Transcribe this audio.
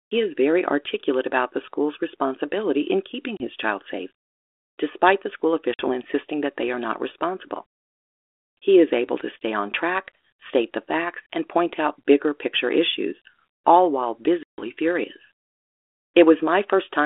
he is very articulate about the school's responsibility in keeping his child safe, despite the school official insisting that they are not responsible. He is able to stay on track, state the facts, and point out bigger picture issues, all while visibly furious. It was my first time